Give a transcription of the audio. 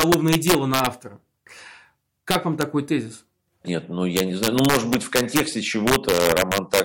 уголовное дело на автора. Как вам такой тезис? Нет, ну я не знаю. Ну, может быть, в контексте чего-то Роман так